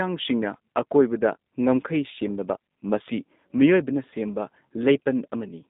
ꯆꯤꯡꯁꯥꯡꯁꯤꯡꯅ ꯑꯀꯣꯏꯕꯗ ꯉꯝꯈꯩ ꯁꯦꯝꯂꯕ, ꯃꯁꯤ ꯃꯤꯑꯣꯏꯕꯅ ꯁꯦꯝꯕ ꯂꯩꯄꯟ ꯑꯃꯅꯤ꯫